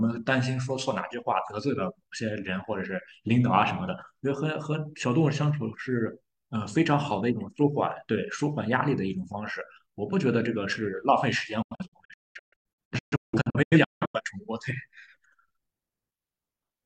们担心说错哪句话得罪了某些人或者是领导啊什么的。我觉得和和小动物相处是呃，非常好的一种舒缓，对，舒缓压力的一种方式。我不觉得这个是浪费时间或者怎么回事儿，但是我可能没有养过宠物，对，